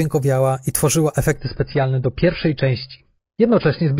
udźwiękowiała i tworzyła efekty specjalne do pierwszej części, jednocześnie